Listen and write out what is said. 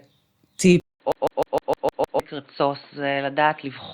טיפ או סיקרט סוס, זה לדעת לבחור נכון.